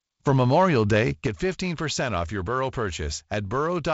For Memorial Day, get 15% off your Burrow purchase at burrow.com